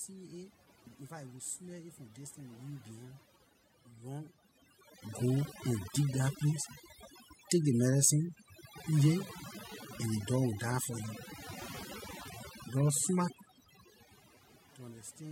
seeing it infact it will smell it from distance it will leave you behind run go and dig dah place take ley medicine eat it and ley dog will die for you. Dog smart to an extend